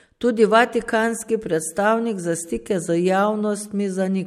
Tudi vatikanski predstavnik za stike z javnostmi zanika.